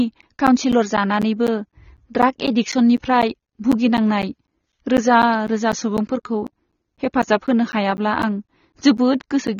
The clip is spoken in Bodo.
काउनसिलर जानानैबो ड्राग एडिकसननिफ्राय भुगिनांनाय रोजा रोजा सुबुंफोरखौ हेफाजाब होनो हायाब्ला आं जोबोद गोसो